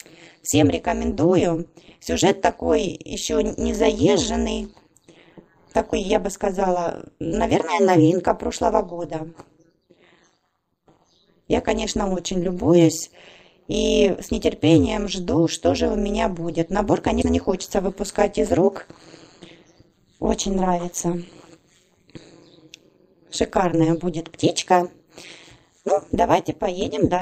Всем рекомендую. Сюжет такой еще не заезженный, такой, я бы сказала, наверное, новинка прошлого года. Я, конечно, очень любуюсь и с нетерпением жду, что же у меня будет. Набор, конечно, не хочется выпускать из рук. Очень нравится. Шикарная будет птичка. Ну, давайте поедем